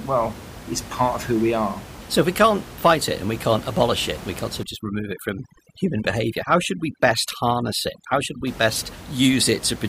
well, is part of who we are. So if we can't fight it and we can't abolish it, we can't sort of just remove it from human behavior, how should we best harness it? How should we best use it to